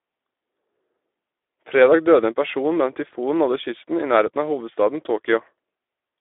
Fredag døde en person da en tyfon nådde kysten i nærheten av hovedstaden Tokyo.